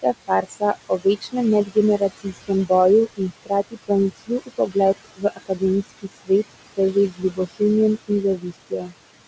farsa o večnem medgeneracijskem boju in hkrati pronicljiv vpogled v akademski svet, prežet z ljubosumjem in zavistjo.